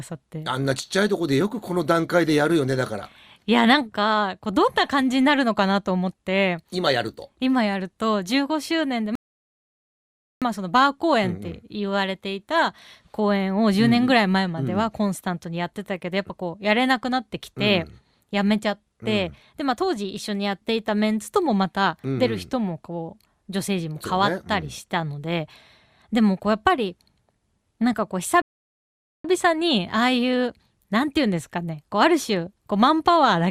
さってあんなちっちゃいとこでよくこの段階でやるよねだからいやなんかこうどんな感じになるのかなと思って今やると今やると15周年でまあそのバー公演って言われていた公演を10年ぐらい前まではコンスタントにやってたけどやっぱこうやれなくなってきてやめちゃって、でまあ当時一緒にやっていたメンツともまた出る人もこう、女性陣も変わったりしたので、ねうん、でもこうやっぱりなんかこう久々にああいうなんて言うんですかねこうある種こうマンパワーだ